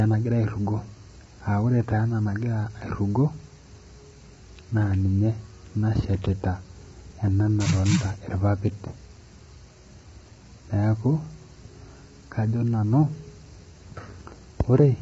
enagira airugo aa ore taa ena nagira airugo na ninye nashetita ena natonta irpapit neaku kajo nanu